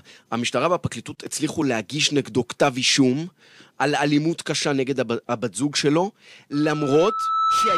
המשטרה והפרקליטות הצליחו להגיש נגדו כתב אישום על אלימות קשה נגד הבת זוג שלו, למרות